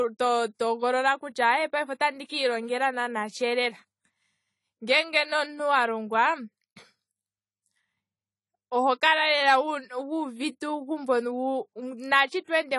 to hogolola kutya aye payife otandi kiilongela naana tshe lela, ngeenge omuntu alongwa, oho kala lela wuuvite uugumbo, tweende